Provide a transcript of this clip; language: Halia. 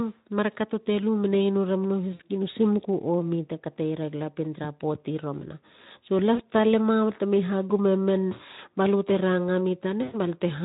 markato te lumenanien u ramun u hiskinu simuku omite kateiera galapien tara poati romana. so. las talema batemi ranga mi tanen.